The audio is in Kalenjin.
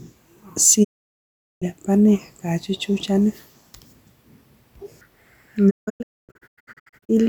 Sinai bone kachuchuchani nebo let